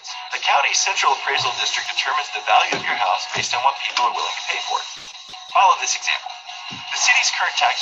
The county's central appraisal district determines the value of your house based on what people are willing to pay for it. Follow this example. The city's current tax